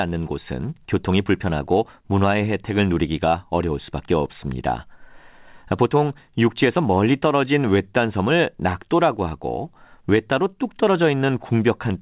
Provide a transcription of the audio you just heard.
않는 곳은 교통이 불편하고 문화의 혜택을 누리기가 어려울 수밖에 없습니다. 보통 육지에서 멀리 떨어진 외딴 섬을 낙도라고 하고 외따로 뚝 떨어져 있는 궁벽한